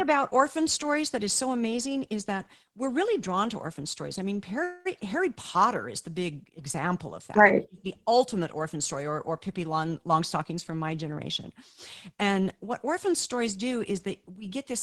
about orphan stories that is so amazing is that we're really drawn to orphan stories. I mean, Harry, Harry Potter is the big example of that. Right. The ultimate orphan story, or, or Pippi Long, Longstockings from my generation. And what orphan stories do is that we get this